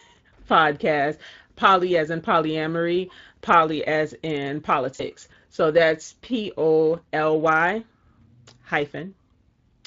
podcast. Polly as in polyamory, Polly as in politics. So that's P O L Y hyphen